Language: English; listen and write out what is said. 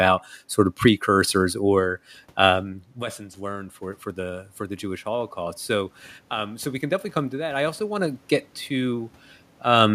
about sort of precursors or um, lessons learned for for the for the Jewish Holocaust. So, um, so we can definitely come to that. I also want to get to um,